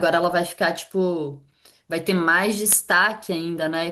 agora ela vai ficar tipo, vai ter mais destaque ainda, né? E